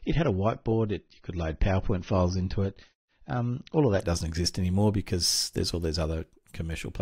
It had a whiteboard. It you could load PowerPoint files into it. Um, all of that doesn't exist anymore because there's all these other commercial